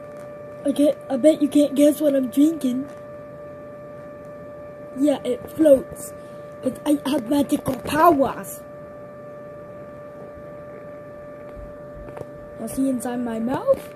I, get, I bet you can't guess what I'm drinking. Yeah, it floats. But I have magical powers. Now see inside my mouth?